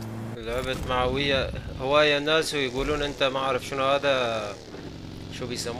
لعبت مع ويا هواية ناس ويقولون انت ما اعرف شنو هذا شو بيسموه